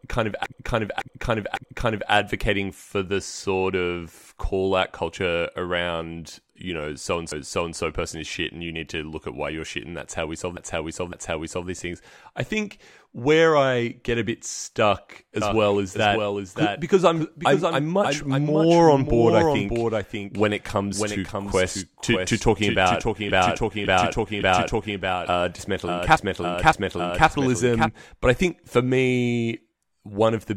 kind of advocating for the sort of call out culture around you know so and so person is shit and you need to look at why you're shit and that's how we solve these things i think where i get a bit stuck as well is that because i'm i'm i'm much more on board i think when it comes to quest to to talking about uh, dismantling capitalism. But I think for me, one of the